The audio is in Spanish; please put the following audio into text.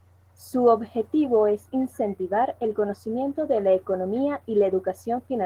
Su objetivo es incentivar el conocimiento de la economía y la educación